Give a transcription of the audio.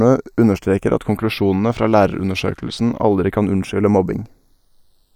understreker at konklusjonene fra lærerundersøkelsen aldri kan unnskylde mobbing.